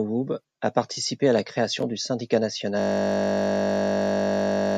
Maouhoub a participé à la création du Syndicat national